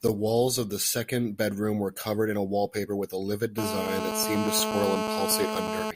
The walls of the second bedroom were covered in a wallpaper with a livid design that seemed to swirl and pulsate unnervingly.